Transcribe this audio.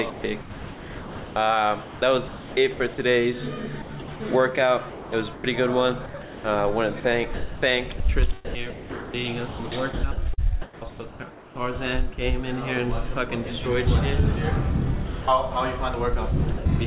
pics. Uh, that was it for today's workout. It was a pretty good one. Uh, I want to thank thank Tristan here for leading us in the workout. Also, Tar Tarzan came in here and fucking destroyed shit. How how you find the workout?